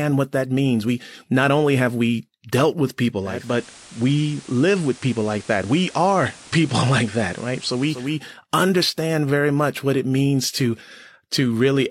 what that means. We not only have we dealt with people like that, but we live with people like that. We are people like that, right? So we understand very much what it means to, to really